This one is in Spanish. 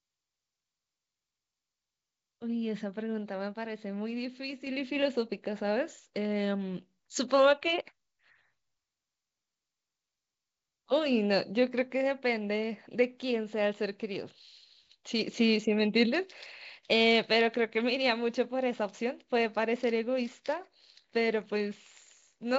Uy, esa pregunta me parece muy difícil y filosófica, ¿sabes? Em, supongo que, uy, no, yo creo que depende de quién sea el ser querido. Sí, sí, sí, ¿me entiendes? Eh, pero creo que me iría mucho por esa opción. Puede parecer egoísta, pero pues, no